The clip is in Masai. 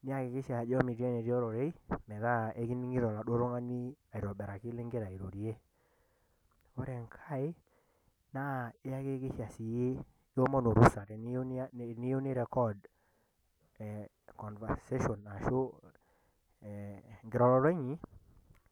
niakikisha ajo metii ororei, metaa ekining'ito oladuo tung'ani lingira airorie aitobiraki ling'ira airorie. Ore enkai, naa iomonu orusa teniyou nirekod, conversation ashu enkiroroto inyi,